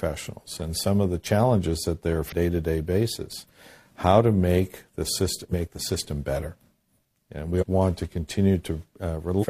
professionals and some of the challenges that they're day to day basis. How to make the system, make the system better. And we want to continue to uh,